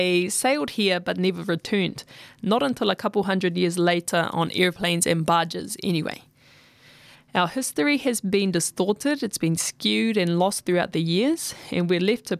they sailed here but never returned, not until a couple hundred years later on airplanes and barges, anyway. Our history has been distorted, it's been skewed and lost throughout the years, and we're left to